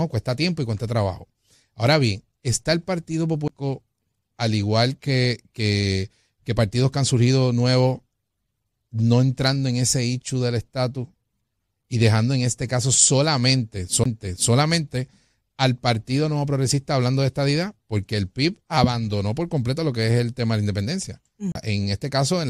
Cuesta tiempo y cuesta trabajo. Ahora bien, está el Partido Popular Democrático, al igual que, que, partidos que han surgido nuevos, no entrando en ese hecho del estatus y dejando en este caso solamente, solamente al Partido Nuevo Progresista hablando de estadidad, porque el PIB abandonó por completo lo que es el tema de la independencia. O en este caso, en